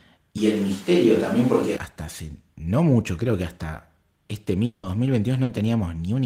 y el misterio también, porque hasta hace no mucho, creo que hasta este mismo 2022 no teníamos ni una